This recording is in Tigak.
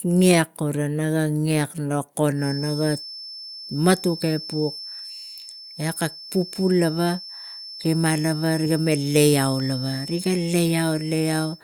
ngek gara na nokono matuk epuk e kak vava ga ima lava me lei au lava riga lei au, lei au